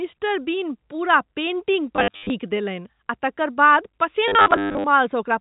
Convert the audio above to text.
mister Bean पूरा पेंटिंगे पर छीकि देलनि आ तकर बाद पसेनावला रुमालसँ ओकरा